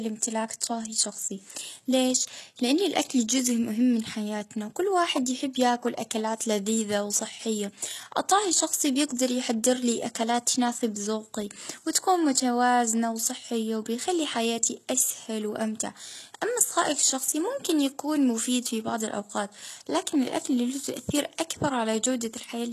بالمنزل اه لأنا نعرف مكوناته ونضمن الجودة.